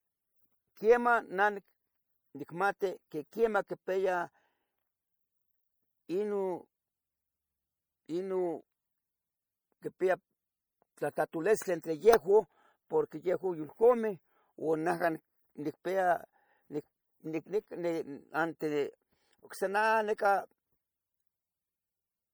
quiemah nah nicmati quemah quipeyah inon, quipeyah tlatlahtolistli entre yejuan porque yolcamih naja